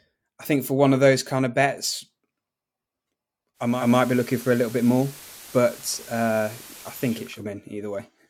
I think for one of those kind of bets, I might be looking for a little bit more but uh, I think it should come in either way.